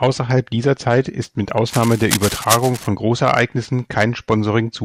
Außerhalb dieser Zeit ist mit Ausnahme der Übertragung von Großereignissen kein Sponsoring